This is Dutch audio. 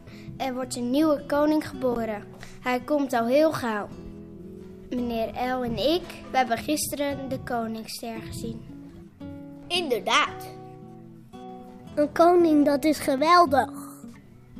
Er wordt een nieuwe koning geboren. Hij komt al heel gauw. Meneer El en ik, we hebben gisteren de koningster gezien. Inderdaad. Een koning, dat is geweldig.